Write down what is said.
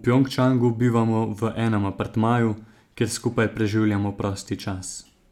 Pjongčangu bivamo v enem apartmaju, kjer skupaj preživljamo prosti čas.